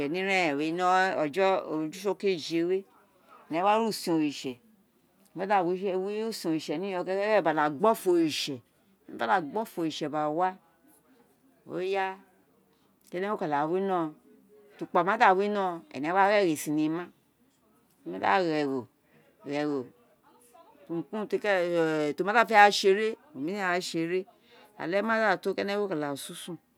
ni ira eren wé, e̱ne̱ wa o̱jo̱ ojusokeejé wé, e̱ne̱ wa re̱usen oritse, e̱ne̱ ma da wi usen oritse keke̱ke̱ gba da gbo o̱fo̱ oritse wo ma gbo ofo oritse̱ gba wa e̱ne̱ ka da winoron utukpa ma da winoron, e̱ne̱ wa gho, e̱gho chema, e̱ne̱ mada gho e̱gho, gho egho urun ki urun ti kenekun ti o ma da fe ra se̱ ere mi ni ra sé ere, ale mada to kenekun ka da sunsun,